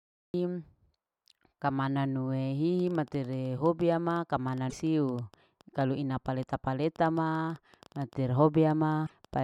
hihi kama nanue hihi matere hobi ya ma kama hisiu kalu ina peleta. paleta ma mater hobia ma